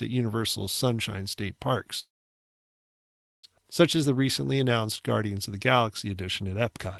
at Universal's Sunshine State Parks, such as the recently announced Guardians of the Galaxy edition at Epcot.